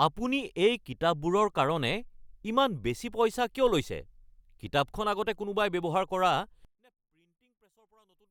আপুনি এই কিতাপবোৰৰ কাৰণে ইমান বেছি পইচা কিয় লৈছে? কিতাপখন আগতে কোনোবাই ব্যৱহাৰ কৰা নে প্ৰিণ্টিং প্ৰেছৰ পৰা